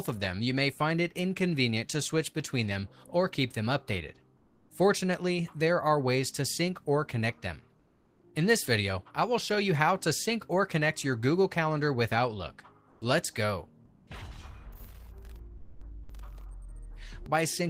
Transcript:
of them, you may find it inconvenient to switch between them or keep them updated. Fortunately, there are ways to sync or connect them. In this video, I will show you how to sync or connect your Google Calendar with Outlook. Let's go. By syncing